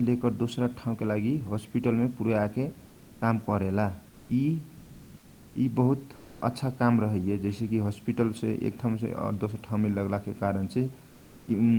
दोसर असपताल में प्रयीके ज्यान बचायके काम करेला